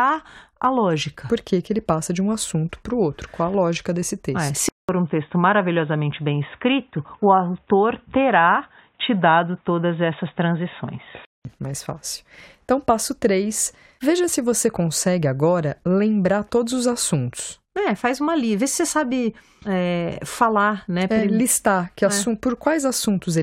a lógica. Por que, que ele passa de um assunto para o outro? Qual a lógica desse é, texto? É, se for um texto maravilhosamente bem escrito, o autor terá te dado todas essas transições. Sim, mais fácil. Então, passo 3. Veja se você consegue agora lembrar todos os assuntos. É, faz uma lista. Vê se você sabe é, falar, né? É, listar que é. assunto, por quais assuntos